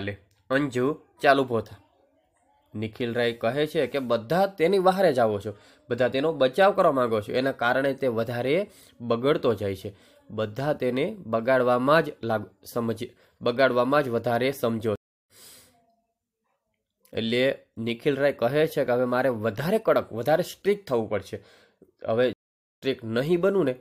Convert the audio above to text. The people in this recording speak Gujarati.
ચાલે અંજુ ચાલુ ઊભો નિખિલ રાય કહે છે કે બધા તેની બહારે જ આવો છો બધા તેનો બચાવ કરવા માગો છો એના કારણે તે વધારે બગડતો જાય છે બધા તેને બગાડવામાં જ લાગ સમજ બગાડવામાં જ વધારે સમજો એટલે નિખિલ રાય કહે છે કે હવે મારે વધારે કડક વધારે સ્ટ્રિક થવું પડશે હવે સ્ટ્રિક નહીં બનું ને